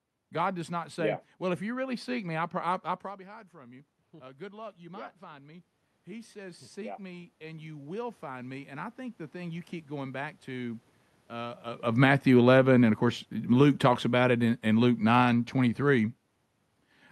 God does not say, yeah. well, if you really seek me, I will probably hide from you. Uh, good luck, you might yeah. find me. He says, hmm. Seek yeah. me and you will find me. And I think the thing you keep going back to uh, uh, of Matthew 11, and of course, Luke talks about it in, in Luke 9 23.